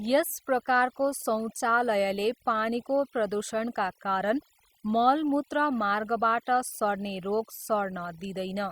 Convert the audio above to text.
यस प्रकारको शौचालयले पानीको प्रदूषणका कारण मल मूत्र मार्गबाट सर्ने रोग सर्न दिँदैन।